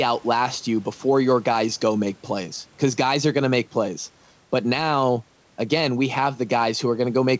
outlast you before your guys go make plays? Because guys are gonna make plays, but now again we have the guys who are gonna go make